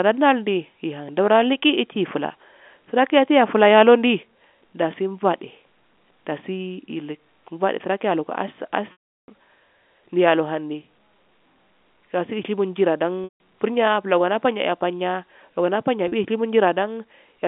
landi ehan daura liki itiflan sraki iti fllin ndandi dasi mbuwafe das ilik sraku alu di ka ashar ashar wiyalu hunde dasi yibu ndi ladan furinya plago planya apanya opalanya do ochibundi ladan